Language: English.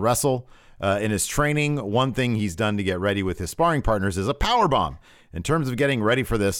wrestle uh, in his training, one thing he's done to get ready with his sparring partners is a power bomb. In terms of getting ready for this,